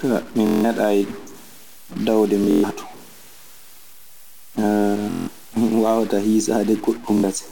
A mi meeɗay dawde mi yaha ton. Mi wawata hiisaade goɗɗun kasen.